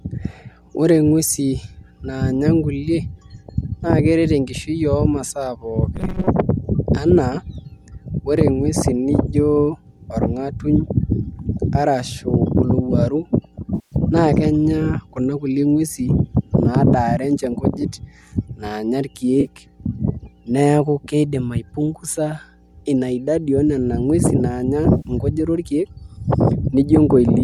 Ore nguesi naanya nkulie naa keret enkishui oonkulie nguesi pookin enaa nguesi nijio orngatuny arashu olowuaru naa kenya kuna kulie nguesi nadaare ninche nkujit naanya irkeek neeku kiidim aipungusa ina idadi oonena nguesi naanya nkujit orkeek nijio nkoiliin